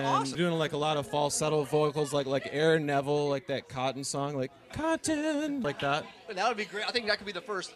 awesome. doing like a lot of falsetto vocals, like like Aaron Neville, like that Cotton song, like Cotton, like that. That would be great. I think that could be the first